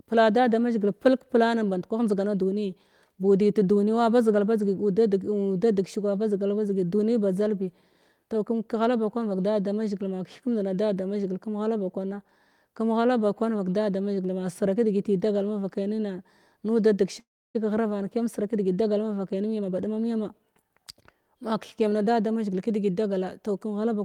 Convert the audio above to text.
Pula da da mazhigil pilg pula nen band kwah njdigana duniy budi tachini wa badgzal badzg uda deg uda degshig wa badzgal badzi duni badzal badzgi ghala ba kwan vak da da mazhigil ma keth kamndana da da mazhigil kamghal ba kwan kamghala ba kwan vakda da mazhigil ma sira kadegiti dagal mavakai nina ghrava kiyama sira kedegit dagal mavakai nimyama ba duma niyama ma mketh kiyam na da da mazhigil kadegit dagada toh kamghala ba